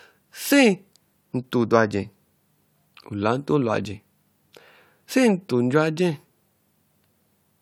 si nto dɔ aje, o-la nto lɔ aje. Si nto njẹ aje,